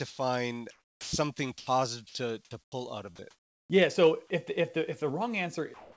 to find something positive to to pull out of it? Yeah. So if the, if the if the wrong answer